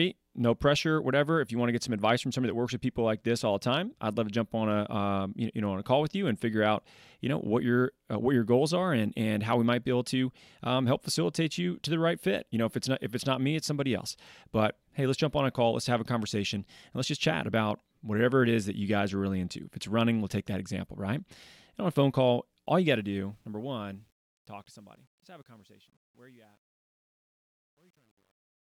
no pressure, whatever. If you want to get some advice from somebody that works with people like this all the time, I'd love to jump on a um, you, you know on a call with you and figure out you know what your uh, what your goals are and and how we might be able to um, help facilitate you to the right fit. You know, if it's not if it's not me, it's somebody else. But hey, let's jump on a call. Let's have a conversation and let's just chat about whatever it is that you guys are really into. If it's running, we'll take that example, right? And on a phone call, all you got to do, number one, talk to somebody. Just have a conversation. Where are you at? Where are you trying to go?